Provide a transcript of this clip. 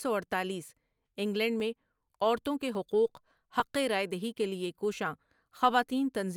سو اڈتالیس انگلینڈ میں عورتوں کے حقوق حق رائے دہی کے لیے کوشاں خواتین تنظیموں